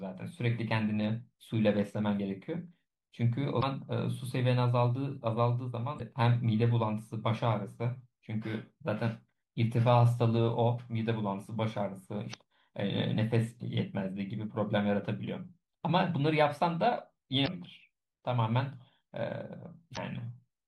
zaten. Sürekli kendini suyla beslemen gerekiyor. Çünkü o zaman e, su seviyen azaldığı azaldığı zaman hem mide bulantısı, baş ağrısı. Çünkü zaten irtifa hastalığı o mide bulantısı, baş ağrısı, e, nefes yetmezliği gibi problem yaratabiliyor. Ama bunları yapsan da yine olabilir. Tamamen e, yani